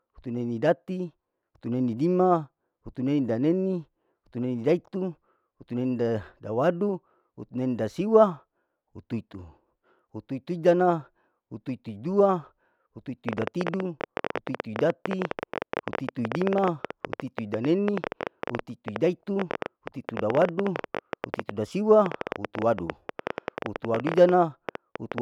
Hutunenidati, hutunenidima, hutunenidaneni, hutunenidaitu, hutunenidawadu, hutunenidasiwa, hutuitu, hutuitidana, hutuitudua, hutuitudatitu, hutuitudati, hutuitudima, hutuitudaneni, hutuitudaitu, hutuitudawaddu, hutuitudasiwa, hutuwadu, hutuwadidana,